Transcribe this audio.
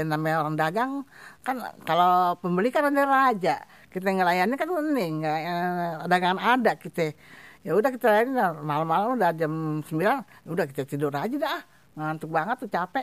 namanye orang dagang, kan kalo pembeli raja. kite ga layanin nih kan dagangan ada kite, ya udah kite layanin malem malem kite udah jam sembilan, udah kite tidur aje dah ah ngantuk capek.